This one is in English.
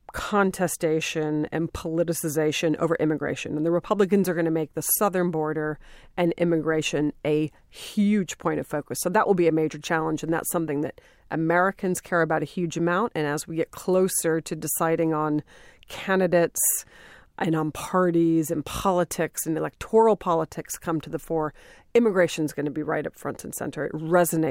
contestation and politicization over immigration. And the Republicans are going to make the southern border and immigration a huge point of focus. So that will be a major challenge. And that's something that Americans care about a huge amount. And as we get closer to deciding on candidates, and on parties and politics and electoral politics come to the fore, immigration is going to be right up front and center. It resonates